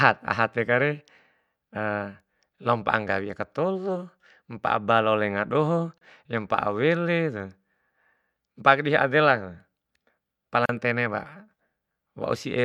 ahad, ahad dekare lao mpa'a nggawi aka tolo, mpa'a ba lao lenga doho, mpa'a wele de, mpa'a ka dihi ade la, pala ntene pa, wausi